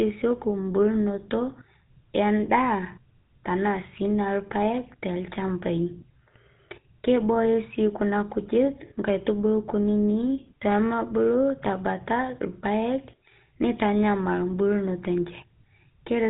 neiteseku mbulnotoo endaa tanaa sii tanaa sii nelpaeg telshampai keibooyo sii Kuna kujit nkaitubulu kunini pemebulu tabataa lpaeg neitanyamal mbulnoto enshe keretu